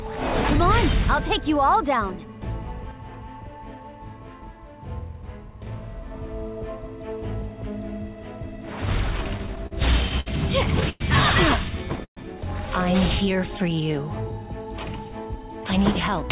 on, I'll take you all down. I'm here for you. I need help.